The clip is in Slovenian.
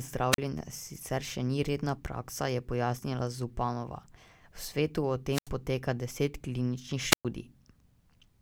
zdravljenja sicer še ni redna praksa, je pojasnila Zupanova: "V svetu o poteka deset kliničnih študij.